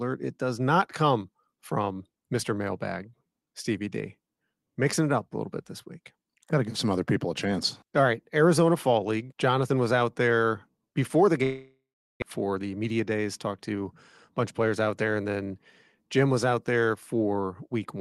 alert, it does not come from Mr. Mailbag, Stevie D. Mixing it up a little bit this week. Got to give some other people a chance. All right. Arizona Fall League. Jonathan was out there before the game for the media days, talked to a bunch of players out there, and then Jim was out there for week